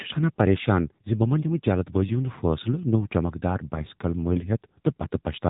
چھس ہناہ پریشان ز بہٕ ما نمہ جلد بٲزی ہند فیصلہ نوٚو چمکدار بایسیکل ملۍ ہیتھ تہ پتہ پچھتاوٕ۔